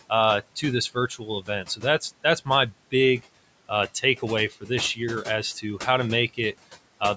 uh, to this virtual event. So that's that's my big uh, takeaway for this year as to how to make it uh,